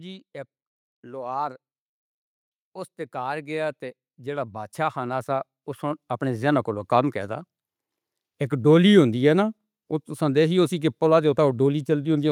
وہ تو پیغام ہی اُسی کے پولا جو تھا، وہ ڈولی چلدی ہونگی